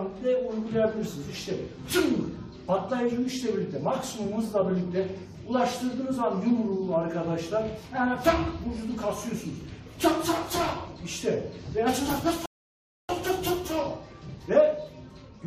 de uygulayabilirsiniz. İşte tüm patlayıcı güçle birlikte, maksimumuzla birlikte ulaştırdığınız an yumruğu arkadaşlar yani tak vücudu kasıyorsunuz. Çat çat çat işte veya çat çat çat çat